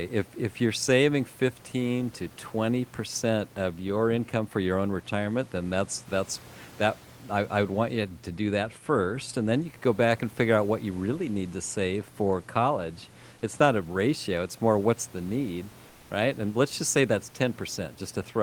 if if you're saving fifteen to twenty percent of your income for your own retirement, then that's that's that. I, I would want you to do that first, and then you could go back and figure out what you really need to save for college. It's not a ratio; it's more what's the need, right? And let's just say that's ten percent, just to throw